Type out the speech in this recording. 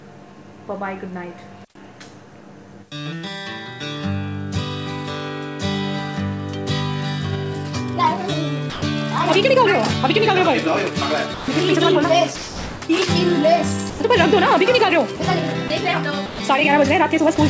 bye good night अभी क्यों निकाल रहे हो अभी क्यों निकाल रहे हो तो पर ना अभी क्यों निकाल रहे हो साढ़े ग्यारह बज रहे हैं रात के सुबह स्कूल